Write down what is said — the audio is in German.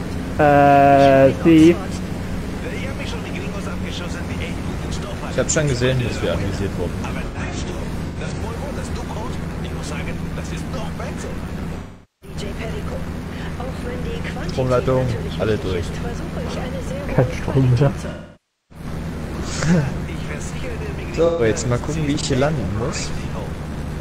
das stimmt. Äh, sie. Ich habe schon gesehen, dass wir analysiert wurden. Aber dein Stoff, das Pulver, das du kochst, ich muss sagen, das ist noch besser. DJ Perico. Auch wenn die Quantität Stromleitung, alle durch. Ist, versuche ich eine sehr Kein Strom mehr. so, jetzt mal gucken, wie ich hier landen muss.